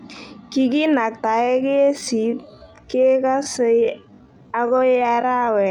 Kikinaktae kesiit kekasei akoi arawetab